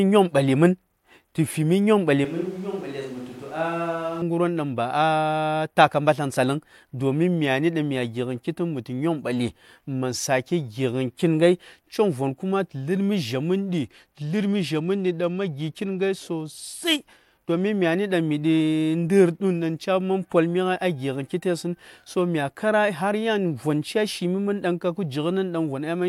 tə tufə a ngərwon dang a taka mɓatlang tsaləng domin myani dang mya gingən kitən mətu nyong ɓali mə sake gingən kin ngai chongvon kuma tə lə:mi von mən di dang ma gi kin ngai sosai domin myam dang m te nədir dwun dang ca man polmi a gingən kitən, so mya kara har von ya shimi mən dang kabkə jinəngən dang